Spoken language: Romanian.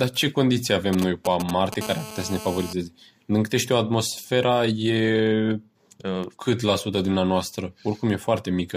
dar ce condiții avem noi pe Marte care ar putea să ne favorizeze? În câte știu, atmosfera e Uh, cât la sută din a noastră. Oricum e foarte mică.